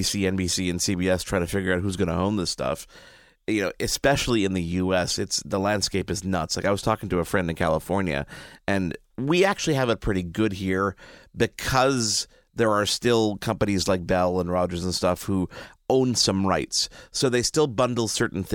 NBC, and CBS trying to figure out who's going to own this stuff. You know, especially in the U.S., it's the landscape is nuts. Like I was talking to a friend in California, and we actually have it pretty good here because there are still companies like Bell and Rogers and stuff who own some rights. So they still bundle certain